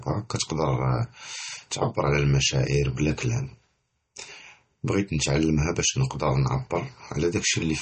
כַּתַּעְבְּר עַל אֶל-מֻשְׁעָרוּת בְּלָא כָּלָם. בְּחַאיט נִתְעַלַּםְּהָ בְּשַׁא נִתְעַבְּר עַל דַּאקְשִי לִיּ